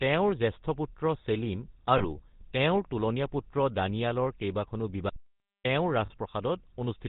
তেওঁৰ জ্যেষ্ঠ পুত্ৰ ছেলিম আৰু তেওঁৰ তোলনীয়া পুত্ৰ দানিয়ালৰ কেইবাখনো বিবাহ তেওঁৰ ৰাজপ্ৰসাদত অনুষ্ঠিত